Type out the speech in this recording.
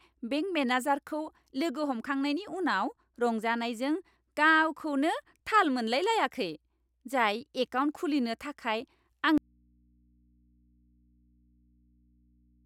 bank मेनेजारखौ लोगो हमखांनायनि उनाव रंजानायजों गावखौनो थाल मोनलायाखै, जाय एकाउन्ट खुलिनो थाखाय आंनि